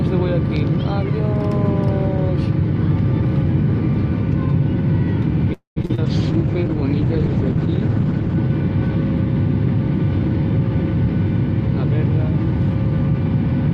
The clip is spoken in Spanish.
Adiós. Vistas súper bonitas desde aquí.